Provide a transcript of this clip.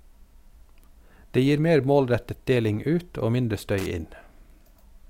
Det gir mer målrettet deling ut, og mindre støy inn.